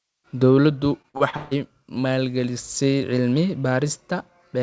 Dawladdu waxay maalgelisay cilmi-baarista